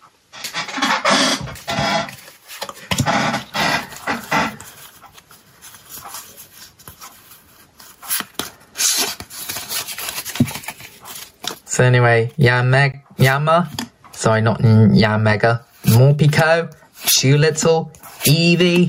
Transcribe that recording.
So anyway, Yameg Yama, sorry, not Yamega, Morpeko, Chewlittle, Eevee,